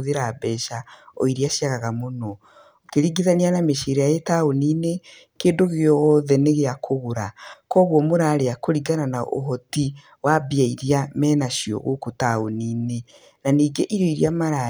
kũhũthĩra mbeca o iria ciagaga mũno. Ũkĩringithania na mĩciĩ ĩrĩa ĩtaũni-inĩ, kĩndũ gĩoothe nĩ gĩa kũgũra, koguo mũrarĩa kũringana na ũhoti wa mbia iria menacio gũkũ taũni-inĩ. Na ningĩ irio iria mararĩa,